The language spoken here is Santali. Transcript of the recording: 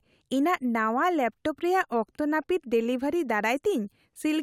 ᱤᱧᱟᱹᱜ ᱱᱟᱶᱟ ᱞᱮᱯᱴᱚᱯ ᱨᱮᱭᱟᱜ ᱚᱠᱛᱚ ᱱᱟᱹᱯᱤᱛ ᱰᱮᱞᱤᱵᱷᱟᱨᱤ ᱫᱟᱨᱟᱭᱛᱤᱧ ᱥᱤᱞᱜᱟᱹᱣ